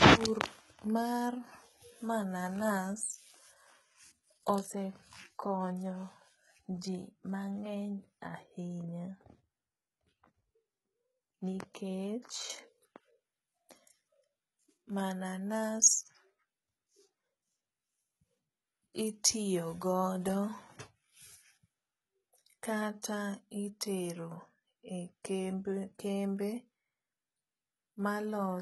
pur mar manans osekonyo jii mangeny ahinya nikech mananas itiyogodo kata itero e kembe maloso